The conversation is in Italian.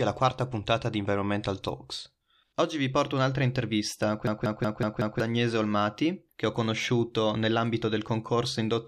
alla quarta puntata di Environmental Talks. Oggi vi porto un'altra intervista, questa da Agnese Olmati, che ho conosciuto nell'ambito del concorso indotto